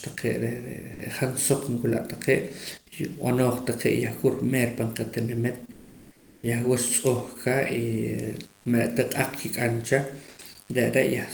taqee' reh re' ree' re' han soq nwila' taqee' yahwur meer pan qatinimit yahwur xtz'uhka y mare'ta q'aq kik'am cha re' re' yah